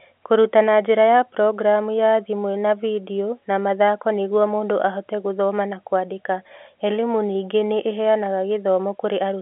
Kũruta na njĩra ya programu ya thimũ na video na mathako nĩguo mũndũ ahote gũthoma na kwandĩka. e-Limu ningĩ nĩ ĩheanaga gĩthomo kurĩ